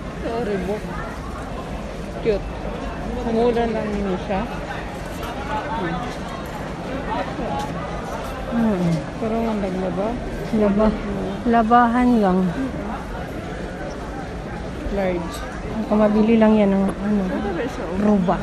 Sorry book. Cute. Mura lang niya siya. Hmm. Pero ang ba? Laba labahan lang. Large. Ang kamabili lang yan ng ano, ruba.